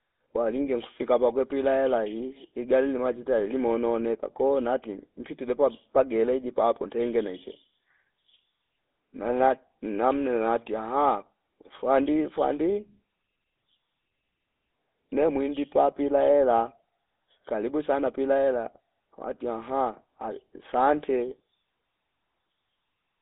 walinge nkufika pakwe pila ela ili ijale lima ticha ili mono nooneka ko nati mpitile pwa pa geleji papo ntengeneze naina namne mati ahha fwandi fwandi ne mwindi papila ela kalibu sana pila ela nkwati aha asante